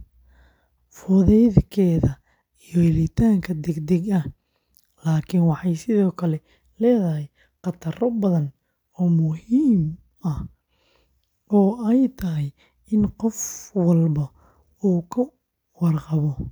fudeydkeeda iyo helitaankeeda degdega ah, laakiin waxay sidoo kale leedahay khataro badan oo muhiim ah oo ay tahay in qof walba uu ka warqabo.